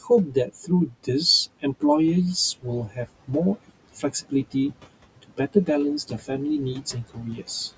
hope that through these employees will have more flexibility to better balance their family needs and careers